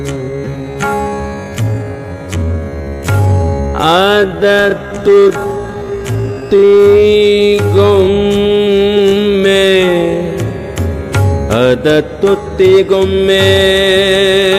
अदतुत्ति गुम्मे अदतुत्ति गुम्मे